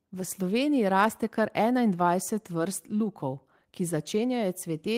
V Sloveniji raste kar enaindvajset vrst lukov, ki začenjajo cveteti